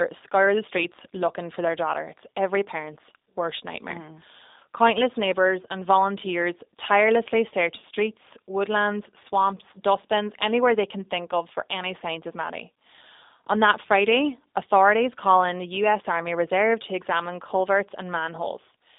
scour the streets looking for their daughter. It's every parent's worst nightmare. Mm. Countless neighbours and volunteers tirelessly search streets, woodlands, swamps, dustbins, anywhere they can think of for any signs of Maddie. On that Friday, authorities call in the US Army Reserve to examine culverts and manholes.